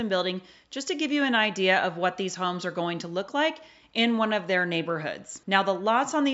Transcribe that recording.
in Building just to give you an idea of what these homes are going to look like in one of their neighborhoods. Now, the lots on these